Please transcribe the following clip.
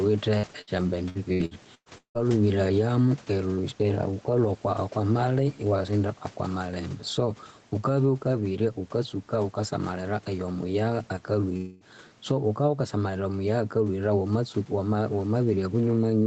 lhuwithe esyambendu ibiri. Wukalhubirayamu wukalwa okwamali iwaghenda okwamalembe so wukabya wukabirya wukatsuka wukasamalira eyo muyagha akalwira so wuka wukasamalhira eyomuyagha akalwira wama wamabirya bunyuma